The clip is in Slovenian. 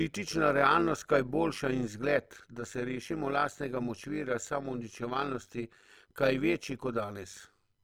politična realnost kaj boljša in izgled, da se rešimo lastnega močvirja samouničevalnosti, kaj večji, kot danes?